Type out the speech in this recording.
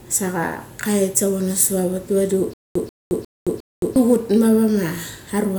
sa cha ret sarono savet avat. uru chat mava ma aruan,